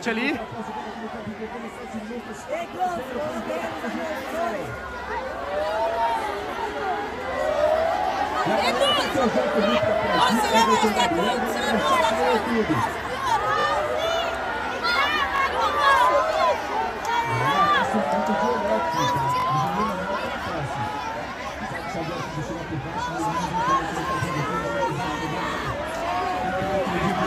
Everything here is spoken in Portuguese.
ali. Nossa, leva os tacudos, leva os tacudos.